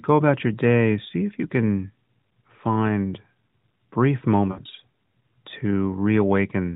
go about your day, see if you can find brief moments to reawaken